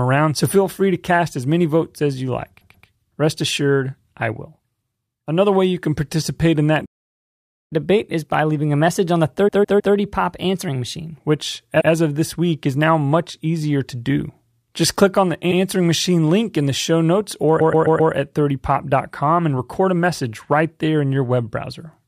around, so feel free to cast as many votes as you like. Rest assured, I will. Another way you can participate in that debate is by leaving a message on the 30 Pop answering machine, which, as of this week, is now much easier to do. Just click on the answering machine link in the show notes or at 30pop.com and record a message right there in your web browser.